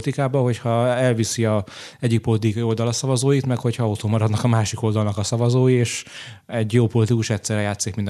politikába, hogyha elviszi a egyik politikai oldal a szavazóit, meg hogyha otthon maradnak a másik oldalnak a szavazói, és egy jó politikus egyszerre játszik mind